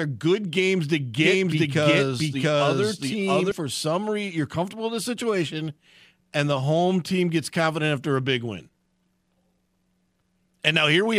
are good games to get because the other team, for some reason, you're comfortable in the situation, and the home team gets confident after a big win. And now here we